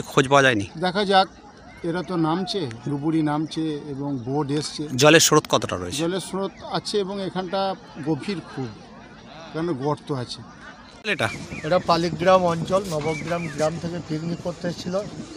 খোঁজ পাওয়া যায়নি দেখা যাক এরা তো নামছে ডুবুরি নামছে এবং বোর্ড এসছে জলের স্রোত কতটা রয়েছে জলের স্রোত আছে এবং এখানটা গভীর খুব কেন গর্ত আছে এটা এটা পালিগ্রাম অঞ্চল নবগ্রাম গ্রাম থেকে পিকনিক করতে এসেছিল